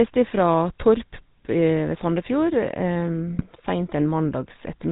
reiste ifra Torp p ved Sandefjord seint en mandags